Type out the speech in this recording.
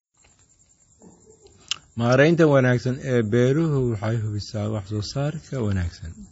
Maareynta wanaagsan ee beeruhu waxay hubisaa wax soo saarka wanaagsan.